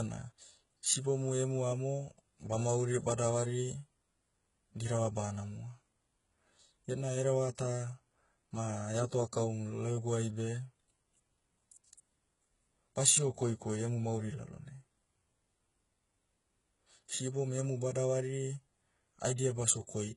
na, sibomu emu amo, bamauri badavari, dirava baha namoa. Iena hereva ta, ma eatoa kaum lauguai beh, basio koikoi emu mauri lalonai. Sibom emu badavari, haidia baso koidia.